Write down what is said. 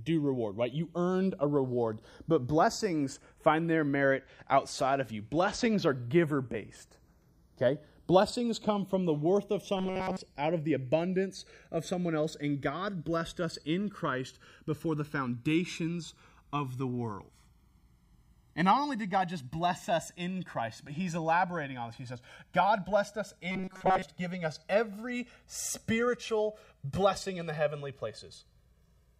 due reward, right? You earned a reward, but blessings find their merit outside of you. Blessings are giver based, okay? Blessings come from the worth of someone else, out of the abundance of someone else, and God blessed us in Christ before the foundations of the world. And not only did God just bless us in Christ, but he's elaborating on this. He says, God blessed us in Christ, giving us every spiritual blessing in the heavenly places.